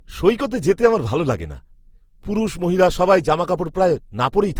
সৈকতে যেতে আমার ভালো লাগে না। পুরুষ মহিলা সবাই জামাকাপড় প্রায় না পরেই